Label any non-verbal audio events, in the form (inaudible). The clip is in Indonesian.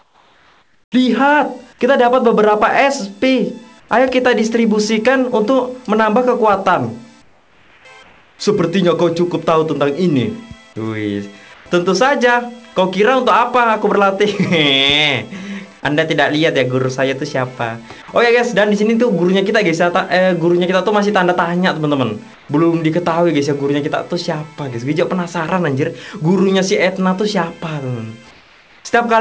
Lihat, kita dapat beberapa SP. Ayo kita distribusikan untuk menambah kekuatan. Sepertinya kau cukup tahu tentang ini. Wih. Tentu saja, kau kira untuk apa aku berlatih? (laughs) Anda tidak lihat ya guru saya itu siapa. Oh ya guys, dan di sini tuh gurunya kita guys, ya, eh, gurunya kita tuh masih tanda tanya teman-teman. Belum diketahui guys ya gurunya kita tuh siapa guys. Gue juga penasaran anjir, gurunya si Etna tuh siapa teman. Setiap kali